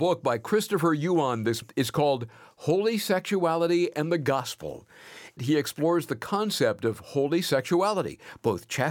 book by Christopher Yuan this month. It's called Holy Sexuality and the Gospel. it, he explores the concept of holy sexuality, both